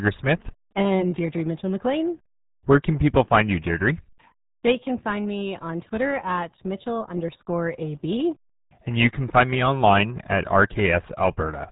Krieger-Smith and Deirdre Mitchell McLean. Where can people find you, Deirdre? They can find me on Twitter at Mitchell underscore AB. And you can find me online at RKS Alberta.